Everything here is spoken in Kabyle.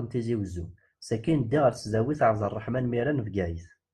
n Tizi Wezzu, sakin ddiɣ ar tesdawit ɛeb Erraḥman Mira n Bgayet.